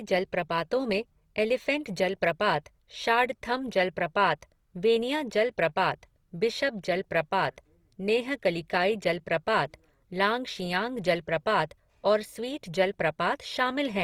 जलप्रपातों में एलिफेंट जलप्रपात, शाडथम जलप्रपात, वेनिया जलप्रपात, बिशप जलप्रपात, नोहकलिकाई जलप्रपात, लांगशियांग जलप्रपात, और स्वीट जलप्रपात शामिल हैं।